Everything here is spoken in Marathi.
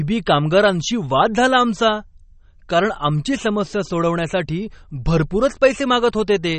ई.बी. कामगारांशी वाद झाला आमचा, कारण आमची समस्या सोडवण्यासाठी भरपूरच पैसे मागत होते ते.